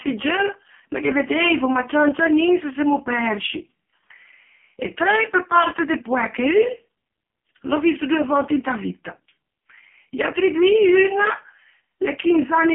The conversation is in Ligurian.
figgeu me ghe veddeivo, ma cian cianin se semmo persci, e trei pe parte de poæ, che un, l'ò visto doe vòtte inta vitta, e i atri doî uña l'é chinz'anni